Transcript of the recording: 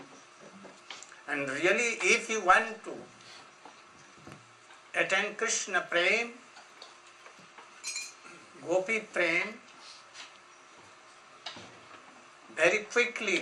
And really, if you want to attain Krishna Prem, Gopi Prem, very quickly,